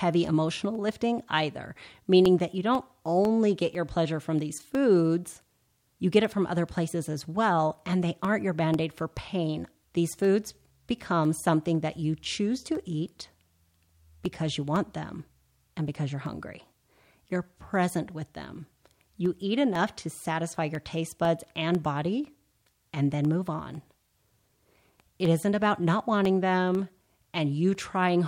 heavy emotional lifting either, meaning that you don't only get your pleasure from these foods, you get it from other places as well, and they aren't your band aid for pain. These foods become something that you choose to eat because you want them and because you're hungry. You're present with them. You eat enough to satisfy your taste buds and body and then move on. It isn't about not wanting them, and you trying